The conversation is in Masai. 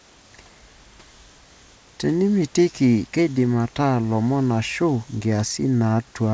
Tenimitiki keidim ata lomon ashu nkiasin nautaa